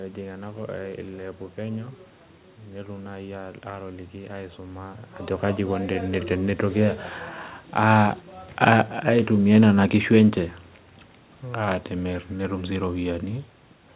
ilepu penye pee eliki eniko tenitumiaya nenakishu enye pee iteru sii niche